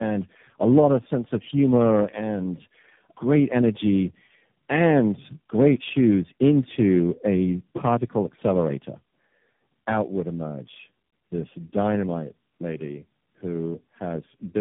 and a lot of sense of humor and great energy and great shoes into a particle accelerator, out would emerge this dynamite lady who has